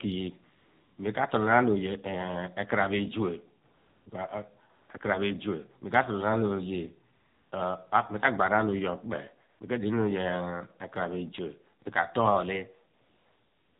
kiigh mi katolnaan oye ekaraph ezue ekaraph ezue mi kagbaanaan oye okpe mi kadighom oye ekaraph ezue mi ka tooli